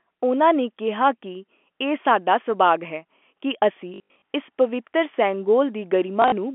ਉਨ੍ਹਾਂ ਨੇ ਕਿਹਾ ਕਿ ਇਹ ਸਾਡਾ ਸੌਭਾਗ ਹੈ ਕਿ ਅਸੀਂ ਇਸ ਪਵਿੱਤਰ ਸੇਂਗੋਲ ਦੀ ਗਰਿਮਾ ਨੂੰ